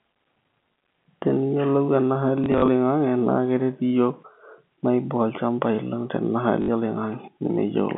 tenikiyiolou ena hali oloingange ,naa keret iyiok maiboo ilchambai lang tena hali oloingange nemeyiolouni